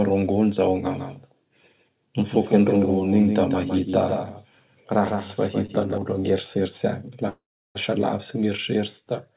rongony zao agnamiko. Mifoky an rongony igny da mahita raha tsy fahitan'olo an'eritseritsy agny. Lasa lavitsy gn'eritseritsy da